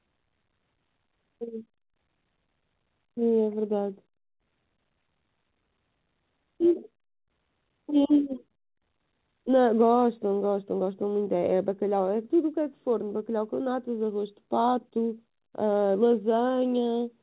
Sim, é verdade. Sim, sim. Não, gostam, gostam, gostam muito. É, é bacalhau, é tudo o que é de forno. Bacalhau com natas, arroz de pato, ah, lasanha.